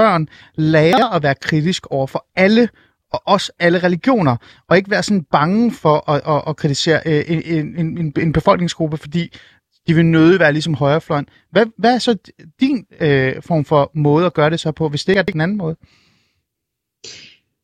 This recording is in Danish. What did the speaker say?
børn lærer at være kritisk over for alle og også alle religioner, og ikke være sådan bange for at, at, at kritisere øh, en, en, en, en befolkningsgruppe, fordi de vil nødig være ligesom højrefløjen. Hvad, hvad er så din øh, form for måde at gøre det så på, hvis det ikke er den anden måde?